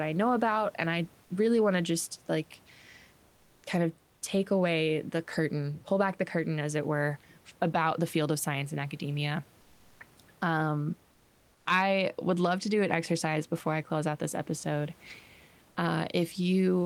I know about, and I really want to just like kind of take away the curtain, pull back the curtain, as it were, about the field of science and academia. Um, I would love to do an exercise before I close out this episode. Uh, if you